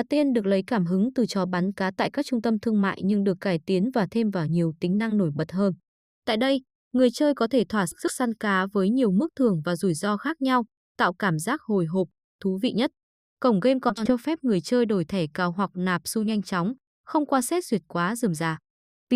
tiên được lấy cảm hứng từ trò bắn cá tại các trung tâm thương mại nhưng được cải tiến và thêm vào nhiều tính năng nổi bật hơn. Tại đây, người chơi có thể thỏa sức săn cá với nhiều mức thưởng và rủi ro khác nhau, tạo cảm giác hồi hộp, thú vị nhất. Cổng game còn cho phép người chơi đổi thẻ cào hoặc nạp xu nhanh chóng, không qua xét duyệt quá rườm rà.